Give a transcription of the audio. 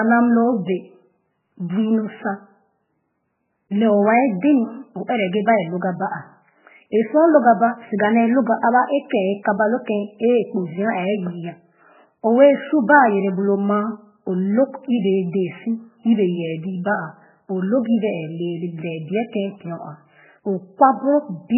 nam loo bre bui nu sa lɛ owɛɛ de nu o ɛrɛ ghɛba aloga gaba e sor o log gaba siga nee log ga aba kɛɛ ékaba ken e kpo zia ɛɛ yii'a obee su ba yere bu maa o lōg yebe yee deesi yebe yee bii ba o lōg yebe ɛɛ lɛɛrɛ lɛɛh biɛ ken pɔa o kwa boro